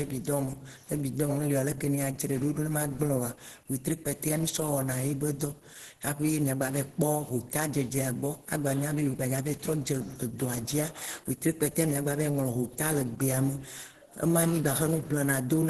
bidon me, ne bidon me li oa, leke ye adzrɛ ɖo ne magblĩ oa, wetri kpetɔa mì tsɔ wɔna yebe dɔ. Tsaƒe ye mĩagba va yi kpɔ hota dzedzea gbɔ, agba nya be yewo dza gba trɔ va yi dze dɔa dzia, wetri kpetɔa mìa gbava yi ŋlɔ hota le gbea me ema mì gba xɔ ʋlena dona